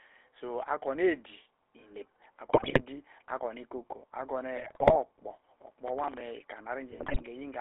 so a-kono ẽdi inep akono ẽdi, akono koko, akonoo okpoo, okpo-ewamje ikanna ari ugie, nneyngha njie